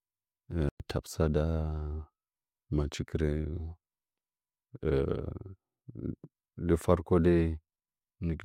tasba nda machikɨrɚ da farko dai, nɨknɨk